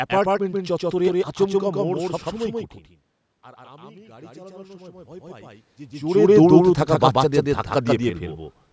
Apartment চত্বরে আচমকা মোড় সবসময়ই কঠিন, আর আমি গাড়ি চালানোর সময় ভয় পাই যে জোরে দৌড়তে থাকা বাচ্চাদের ধাক্কা দিয়ে ফেলব।